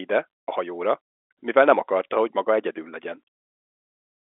ide, a hajóra, mivel nem akarta, hogy maga egyedül legyen.